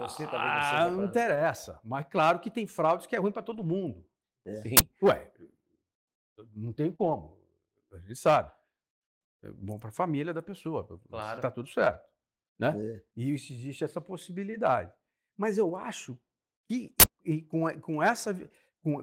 você, talvez não seja. Não interessa. Mas claro que tem fraudes que é ruim para todo mundo. É. Sim. Ué, não tem como. A gente sabe. É bom para a família da pessoa. Claro. Está tudo certo. Né? É. E existe essa possibilidade. Mas eu acho que e com, com, essa, com,